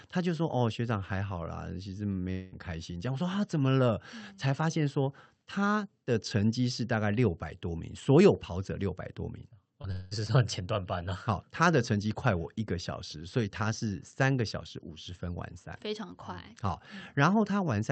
他就说哦学长还好啦，其实没开心，讲我说啊怎么了，才发现说他的成绩是大概六百多名，所有跑者六百多名。哦，那实算前段班呢。好，他的成绩快我一个小时，所以他是三个小时五十分完赛，非常快。好，然后他完